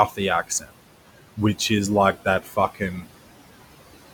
accent which is like that fucking